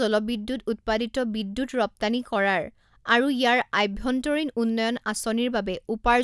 জলবিদ্যুৎ উৎপাদিত বিদ্যুৎ ৰপ্তানি কৰাৰ আৰু ইয়াৰ আভ্যন্তৰীণ উন্নয়ন আঁচনিৰ বাবে উপাৰ্জন